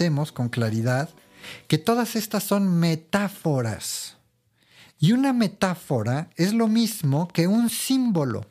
con claridad que todas estas son metáforas. Y una metáfora es lo mismo que un símbolo.